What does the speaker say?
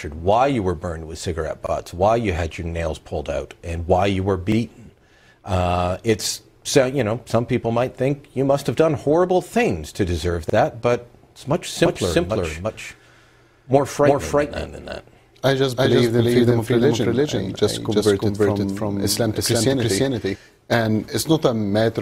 why you were burned with cigarette butts, why you had your nails pulled out, and why you were beaten. Uh, it's so you know some people might think you must have done horrible things to deserve that, but it's much simpler and much more frightening than that. I just believed in freedom of religion. I just converted from Islam to Christianity. And it's not a matter